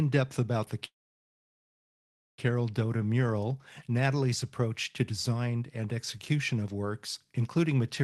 in depth about the Carol Doda mural, Natalie's approach to design and execution of works, including